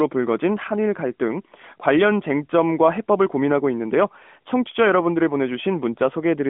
불거진 한일 갈등, 관련 쟁점과 해법을 고민하고 있는데요. 청취자 여러분들이 보내주신 문자 소개해드리도록